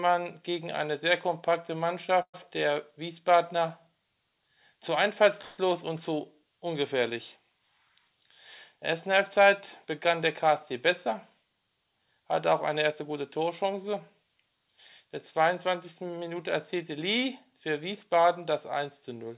man gegen eine sehr kompakte Mannschaft der Wiesbadener zu einfallslos und zu ungefährlich. Ersten Halbzeit begann der KSC besser, hatte auch eine erste gute Torchance. Der 22. Minute erzielte Lee für Wiesbaden das 1 zu 0.